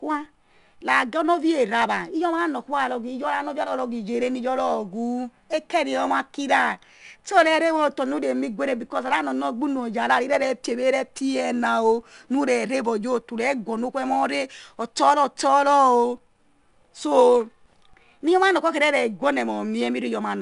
ragi onor vie erawa iyomai nokhua rugi yor oya nor viaro riro girere ni yor ra or ghu ekherio ma ki ra tso re re̱ wọ yotor nu re̱ emi guere because ha̱ ra̱ nu ewo ogbor uno or yara ri re rw fi ewe fie nas o nu re re owor yor o̱tor ure gue onu khuemor re̱ re̱ otsoro otsor o̱ so ni yomanor kha re gue or ne wor mieme he yi yor ma